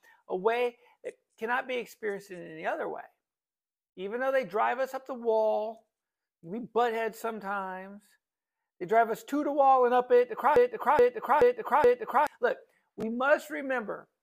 a way that cannot be experienced in any other way even though they drive us up the wall, we butt heads sometimes. They drive us to the wall and up it, across Look, we must remember